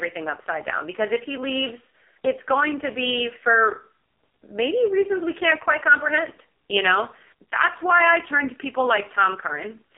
everything upside down because if he leaves, it's going to be for maybe reasons we can't quite comprehend, you know? That's why I turn to people like Tom Curran